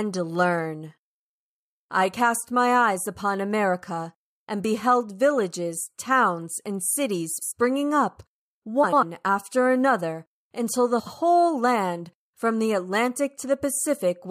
learn. I cast my eyes upon America and beheld villages, towns, and cities springing up, one after another, until the whole land from the Atlantic to the Pacific